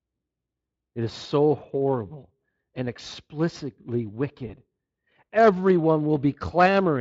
It is so horrible and explicitly wicked. Everyone will be clamoring